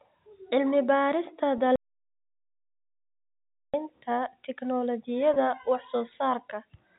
Cilmi-baarista horumarinta tignoolajiyada wax-soo-saarka.